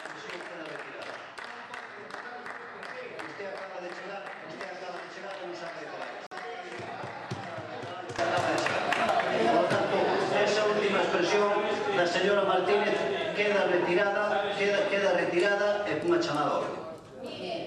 expresión queda retirada. Usted acaba de llegar, usted acaba de llegar a un saque de Por lo tanto, esa última expresión, la señora Martínez, queda retirada, queda, queda retirada en un chamada